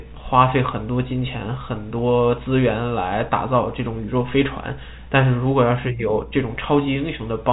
花费很多金钱、很多资源来打造这种宇宙飞船。但是如果要是有这种超级英雄的帮